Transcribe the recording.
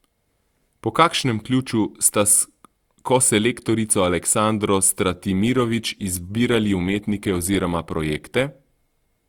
Po kakšnem ključu sta s koselektorico Aleksandro Stratimirović izbirali umetnike oziroma projekte?